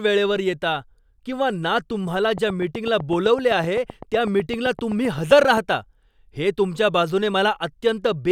वेळेवर येता किंवा ना तुम्हाला ज्या मीटिंगला बोलावले आहे त्या मीटिंगला तुम्ही हजर राहता, हे तुमच्या बाजूने मला अत्यंत